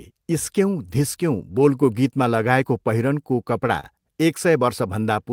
'इस्क्यौँ धिस्क्यौँ' बोलको गीतमा लगाएको पहिरनको कपडा एक सय वर्षभन्दा